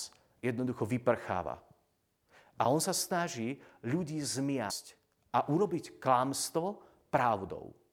jednoducho vyprcháva. A on sa snaží ľudí zmiasť a urobiť klamstvo pravdou.